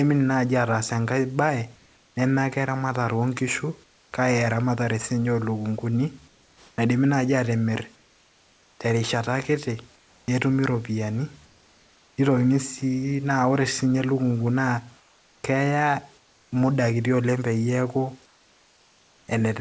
nindimidimi naaji ataas enkay baye neme ake eramatare oonkishu kake eramatare siininye oolukunguni naidimi naaji atimirr terishata kiti netumi iropiyiani nitokini sii naa ore siininye e lukungu naa keya muda kiti oleng peyie eeku